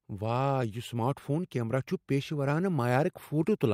واہ! یہ smart phone camera چھ پیشورانہٕ معیارٕکۍ فوٹو